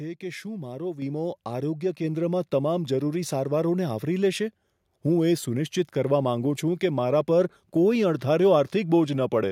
છે કે શું મારો વીમો આરોગ્ય કેન્દ્રમાં તમામ જરૂરી સારવારોને આવરી લેશે? હું એ સુનિશ્ચિત કરવા માંગુ છું કે મારા પર કોઈ અણધાર્યો આર્થિક બોજ ન પડે.